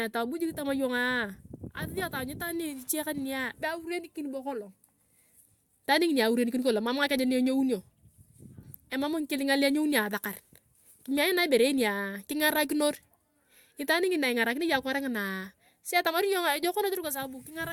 bu jik tama uyonga alosia atouny iche taan kanenia be aurienikin bo kolong itaan nginia aurenikin kolong mam ngakejen, emam ngikilinga luenyeunio asakar kime aina iborenia kingarakinor itaan ngini na ingarakinea iyong akwaar nginaa si etamari iyong ejok noi kotere kwa sababu kingarak